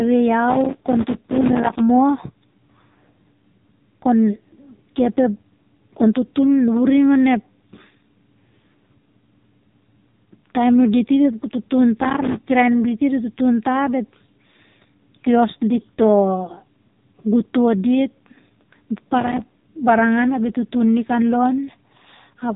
iau kon tutun i rak moh, kon tutun uring onep taim nundit i, onep kirai nun dit i di tutun tar. Di kios lik to' goto dit, dit parai ep baranangan na dit tutun lik anlon. ap